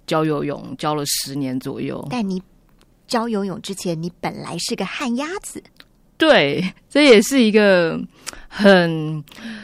教游泳，教了十年左右，但你。教游泳之前，你本来是个旱鸭子。对，这也是一个很